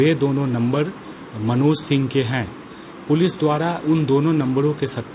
वे दोनों नंबर मनोज सिंह के हैं पुलिस द्वारा उन दोनों नंबरों के